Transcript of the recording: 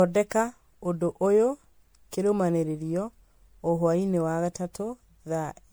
thondeka ũndũ ũyũ kĩrũmanĩrĩrio o hwaĩ-inĩ wa gatatũ, thaa